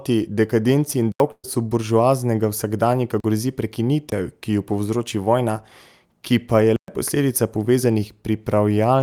dekadenci in dolgčasu buržoaznega vsakdanjika grozi prekinitev, ki jo povzroči vojna, ki pa je posledica povezanih pripravljalnih